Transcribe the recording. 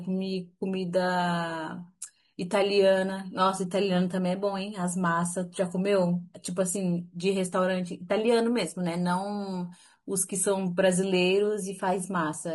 comi comida. Italiana. Nossa, italiano também é bom, hein? As massas. Tu Já comeu? Tipo assim, de restaurante italiano mesmo, né? Não os que são brasileiros e faz massa.